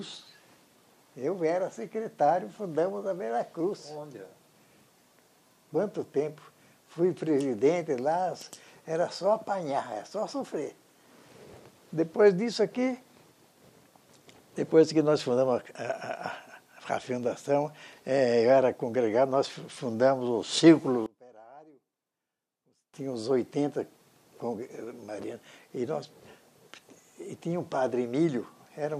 Eu era secretário, fundamos a Vera Cruz. Onde? Quanto tempo. Fui presidente lá, era só apanhar, era é só sofrer. Depois disso aqui, depois que nós fundamos a, a, a, a fundação, é, eu era congregado, nós fundamos o Círculo Operário, tinha uns 80 com eh, Mariana. E nós e tinha um padre Emílio, era